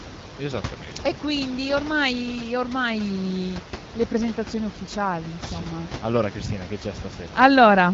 Esattamente. E quindi ormai, ormai le presentazioni ufficiali, insomma. Sì. Allora Cristina, che c'è stasera? Allora,